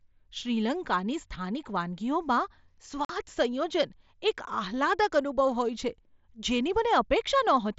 શ્રીલંકાની સ્થાનિક વાનગીઓમાં સ્વાદ સંયોજન એક આહલાદક અનુભવ હોય છે, જેની મને અપેક્ષા નહોતી.